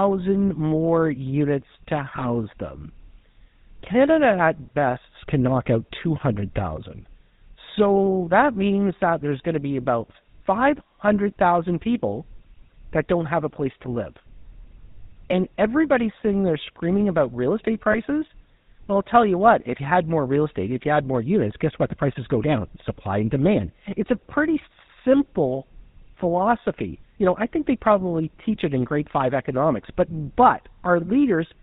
more units to house them. Canada at best can knock out 200,000. So that means that there's going to be about 500,000 people that don't have a place to live. And everybody's sitting there screaming about real estate prices well, I'll tell you what, if you had more real estate, if you had more units, guess what? The prices go down, supply and demand. It's a pretty simple philosophy. You know, I think they probably teach it in grade five economics, but but our leaders